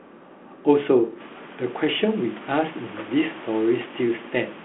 also the questions we asked in this story still stand